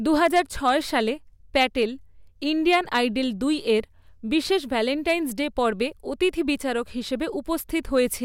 দুহাজার ছয় সালে, প্যাটেল ইন্ডিয়ান আইডল দুই এর বিশেষ ভ্যালেন্টাইনস ডে পর্বে অতিথি বিচারক হিসাবে উপস্থিত হয়েছিলেন।